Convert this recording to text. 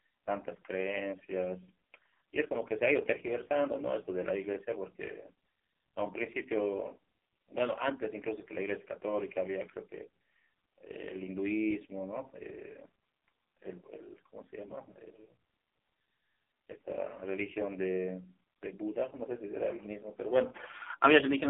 tantas creencias. Y es como que se ha ido tergiversando, ¿no? Esto de la iglesia, porque a un principio, bueno, antes incluso que la iglesia católica había, creo que, eh, el hinduismo, ¿no? Eh, el, el- ¿cómo se llama? El- esta religión de, de Buda, no sé si era el mismo, pero bueno, había religiones